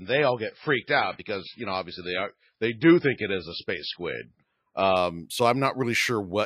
they all get freaked out because you know obviously they are they do think it is a space squid. Um, so I'm not really sure what